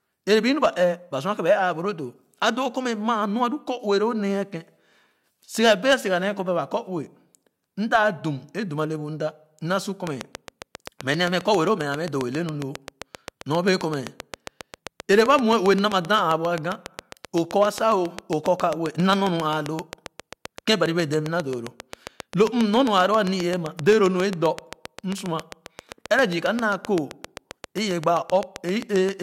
ɛrɛ ba inu ba ɛrɛ ba sua kah ba é aa boro doo a doo kɔ maa nua lo kɔ ue loo nee ken siga bea siga nee kɔ ba ue mda dum e dum ale bu mda mna su kɔme mɛ nee a mɛ kɔ ue loo mɛ aa mɛ doo lenu loo nyorbee kɔ mɛ ɛrɛ ba muɛ ue mna da aa bu ageh o kɔ asa oh okɔ ka dem mna nor uu aa loo ken bari bee dem mna doo loo lo mnor nu aahoo am-ee ama dee lo nu é dɔ m sua ɛrɛ zü ka mna kooh é ye gba zpi